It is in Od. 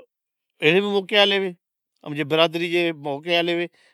کہے بھی پانجی برادری